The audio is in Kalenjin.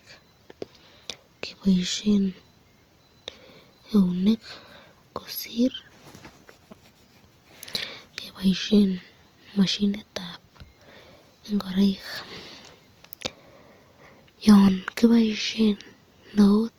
keboisyen eunek kosir keboisyen mashinitab ingoraik , yon koboisyen eut